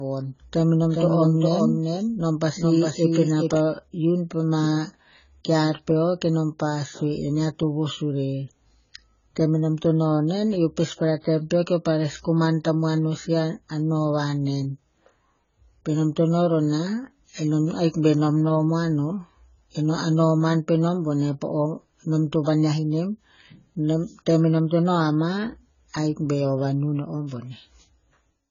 von. Tem nom to ong nen, nom pasi ep eni pa iun pa ma kear peo, kenom pa sue ear to vos vurer. Tem enom to noh nen eo pespara tem peo ko pa nes koman tamuan no sih a noh vanen. Penom to noronah ahik benom no moan o, a noh man penom boneh. Po o nom to va nah inem, tem enom to ha enma ahik be eo va nun o- o boneh.